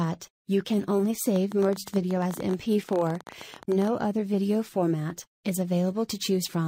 that, you can only save merged video as MP4, no other video format is available to choose from.